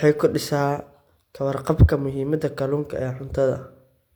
Waxay kordhisaa ka warqabka muhiimada kalluunka ee cuntada.